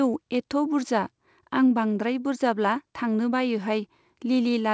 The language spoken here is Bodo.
एथ' बुरजा, आं बांद्राय बुरजाब्ला थांनो बायोहाय, लिलि